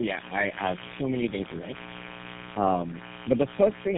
yeah, I, have so many things to say. Um, but the first thing